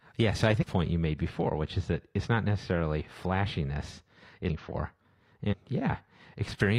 Yeah, so I point you made before, which is that it's not necessarily flashiness, it's looking for. And yeah, experience